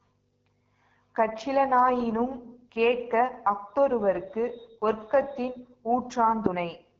கற்றிலனாயினுங் கேட்க அஃதொருவற்கு ஒற்கத்தின் ஊற்றாந்துணை